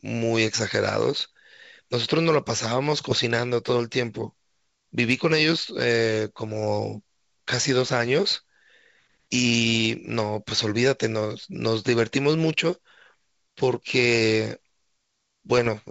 muy exagerados. Nosotros nos la pasábamos cocinando todo el tiempo. Viví con ellos eh, como casi dos años y no, pues olvídate, nos, nos divertimos mucho porque, bueno,